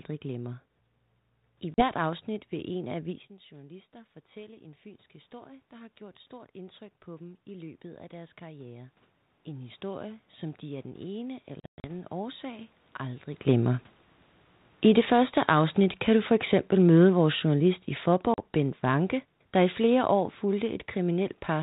aldrig glemmer. I hvert afsnit vil en af avisens journalister fortælle en fynsk historie, der har gjort stort indtryk på dem i løbet af deres karriere. En historie, som de af den ene eller den anden årsag aldrig glemmer. I det første afsnit kan du for eksempel møde vores journalist i Forborg, Bent Vanke, der i flere år fulgte et kriminelt par,